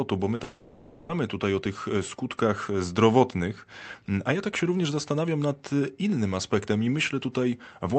bo my tak rozmawiamy tutaj o tych e, skutkach zdrowotnych, a ja tak się również zastanawiam nad e, innym aspektem i myślę tutaj